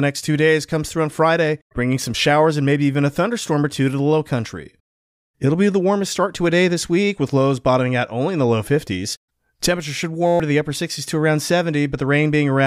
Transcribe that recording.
next two days comes through on Friday, bringing some showers and maybe even a thunderstorm or two to the low country. It'll be the warmest start to a day this week, with lows bottoming out only in the low 50s. Temperatures should warm to the upper 60s to around 70, but the rain being around